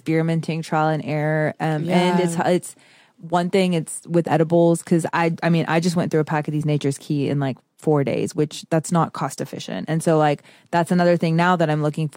experimenting, trial and error, um, yeah. and it's it's one thing it's with edibles because i i mean i just went through a pack of these nature's key in like four days which that's not cost efficient and so like that's another thing now that i'm looking